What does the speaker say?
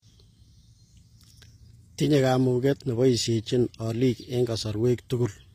Tinye kamuget ne boisiechin olik eng kasarwek tugul